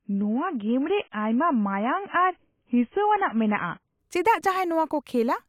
ᱱᱚᱶᱟ ᱜᱮᱢᱨᱮ ᱟᱭᱢᱟ ᱢᱟᱸᱭᱟᱸᱝ ᱟᱨ ᱦᱤᱸᱥᱟᱹᱣᱟᱱᱟᱜ ᱢᱮᱱᱟᱜᱼᱟ ᱾ ᱪᱮᱫᱟᱜ ᱡᱟᱦᱟᱭ ᱱᱚᱣᱟᱠᱚ ᱠᱷᱮᱞᱼᱟ ?